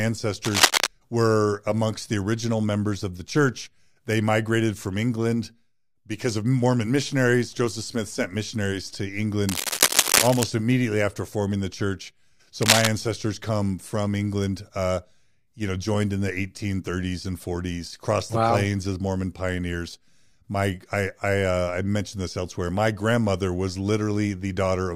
ancestors were amongst the original members of the church they migrated from england because of mormon missionaries joseph smith sent missionaries to england almost immediately after forming the church. So my ancestors come from England, uh, you know, joined in the 1830s and 40s, crossed the wow. plains as Mormon pioneers. My, I, I, uh, I mentioned this elsewhere. My grandmother was literally the daughter of